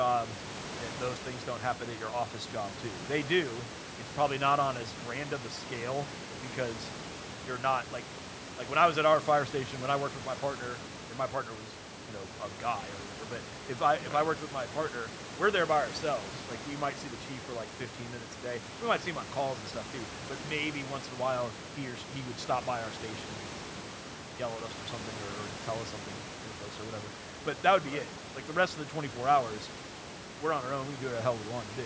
job, that those things don't happen at your office job too. They do. It's probably not on as grand of a scale because you're not like like when I was at our fire station when I worked with my partner and my partner was you know a guy or whatever but if i right. if i worked with my partner we're there by ourselves like we might see the chief for like 15 minutes a day we might see him on calls and stuff too but maybe once in a while he or he would stop by our station and yell at us for something or, or tell us something worthless or whatever but that would be right. it like the rest of the 24 hours we're on our own we can do what the hell we want to